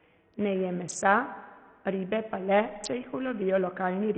Ne je mesa, ribe pa le, če jih ulovijo lokalni